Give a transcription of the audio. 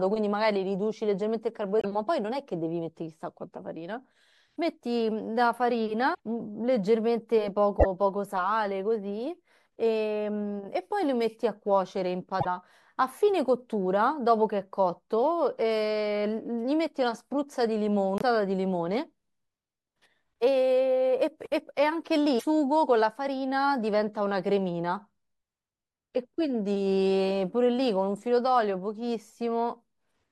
quindi magari riduci leggermente il carboidrato, ma poi non è che devi mettere chissà quanta farina. Metti mm, la farina mm, leggermente poco, poco sale, così, e, mm, e poi li metti a cuocere in padella. A fine cottura, dopo che è cotto, eh, gli metti una spruzza di limone, spruzzata di limone e, e- e- e anche lì sugo con la farina diventa una cremina. E quindi pure lì con un filo d'olio pochissimo,